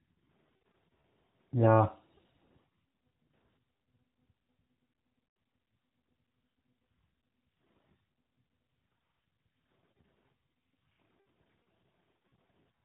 Ja,